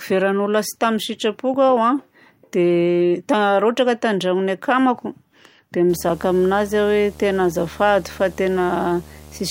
veran'ologna tsy tamin'ny sitrapoko aho a, dia ta- raha ohatra ka tandragnon'ny akamako, dia mizaka aminazy aho hoe tena azafady fa tena tsy